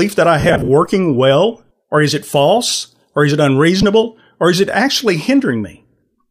that I have working well, or is it false, or is it unreasonable, or is it actually hindering me?